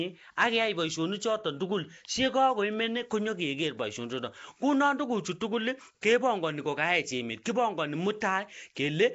ak keyai boishonichoton tugul si yekokoimen nyokeker boishoni chuton ngunon tuguchu tuguli kepongoni kokaech emet kipongoni mutai kele